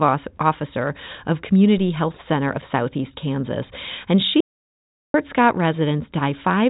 officer of Community Health Center of Southeast Kansas. And she Fort Scott residents die five